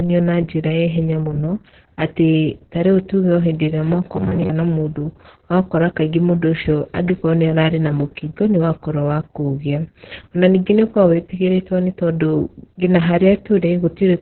na njĩra ya ihenya mũno. Atĩ tarĩu tuge o hĩndĩ ĩrĩa mwakomania na mũndũ, ũgakora kaingĩ mũndũ ũcio angĩkorwo nĩ ararĩ na mũkingo nĩ wakorwo wa kũũgĩa. Ona ningĩ nĩ ũkoragwo wĩtigĩrĩtwo nĩ tondũ, nginya harĩa tũrĩ gũtirĩ